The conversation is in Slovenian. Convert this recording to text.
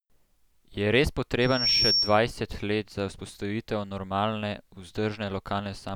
Je res potrebnih še dvajset let za vzpostavitev normalne, vzdržne lokalne